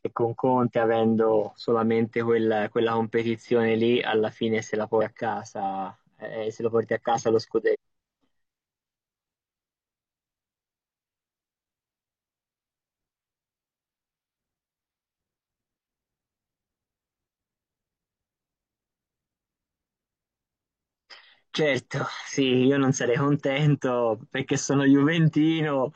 che con Conte, avendo solamente quel- quella competizione lì, alla fine se la porti a casa, eh, se lo porti a casa lo scudetto, Certo, sì, io non sarei contento perché sono juventino,